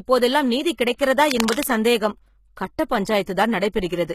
இப்போதெல்லாம் நீதி கிடைக்கிறதா என்பது சந்தேகம். கட்டப்பஞ்சாயத்துதான் நடைபெறுகிறது.